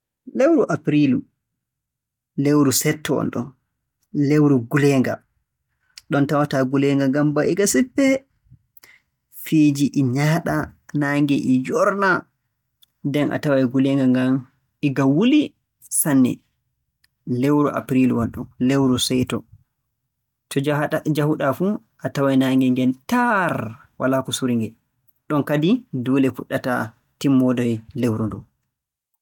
Lewru Apuriilu, lewru seeɗto wonɗon, lewru nguleenga ɗon tawataa nguleenga ngan ba e nge seppee. Fiiji ɗi nyaaɗa, naange e njoornaa, nden a taway nguleenga ngan e nga wuli sanne. Lewru Apiriilu wonɗon, lewru seeɗto. To njahu... njahu-ɗaa fuu a taway naange ngen taar walaa ko suri-nge. Ɗon kadi duule fuɗɗata timmoode lewru ndun.